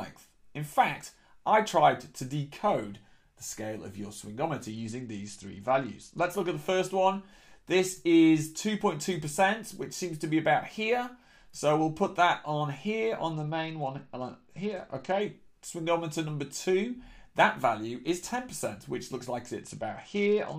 length. In fact, I tried to decode the scale of your swingometer using these three values. Let's look at the first one. This is 2.2%, which seems to be about here. So we'll put that on here on the main one uh, here. Okay, swingometer number two. That value is 10%, which looks like it's about here on